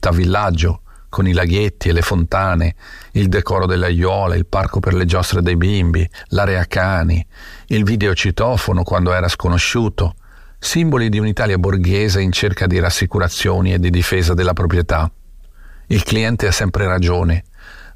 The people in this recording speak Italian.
villaggio, con i laghetti e le fontane, il decoro delle aiuole, il parco per le giostre dei bimbi, l'area cani, il videocitofono quando era sconosciuto, simboli di un'Italia borghese in cerca di rassicurazioni e di difesa della proprietà. Il cliente ha sempre ragione.